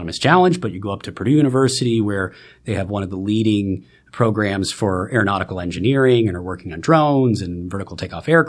Challenge, but you go up to Purdue University where they have one of the leading programs for aeronautical engineering and are working on drones and vertical takeoff